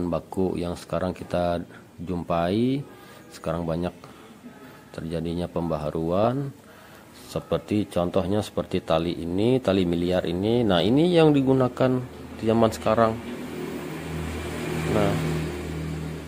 baku yang sekarang kita jumpai sekarang banyak terjadinya pembaharuan seperti contohnya seperti tali ini tali miliar ini nah ini yang digunakan di zaman sekarang nah